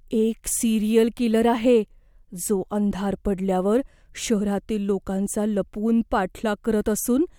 एक serial killer आहे, जो अंधार पडल्यावर शहरातील लोकांचा लपून पाठलाग करत असून